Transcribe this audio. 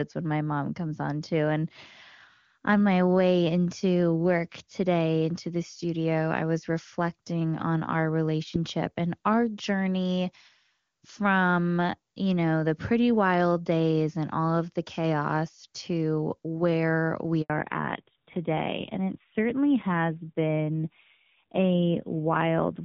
when my mom comes on too. And on my way into work today, into the studio, I was reflecting on our relationship and our journey from, you know, the pretty wild days and all of the chaos to where we are at today. And it certainly has been a wild